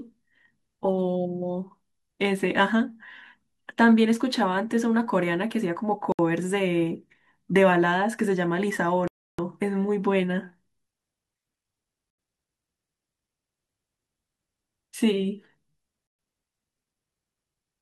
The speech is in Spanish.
o ese, ajá. También escuchaba antes a una coreana que hacía como covers de, de baladas que se llama Lisa Ono, es muy buena. Sí,